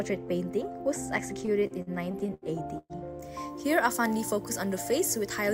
portrait painting was executed in 1980. Here, Affandi focused on the face with highly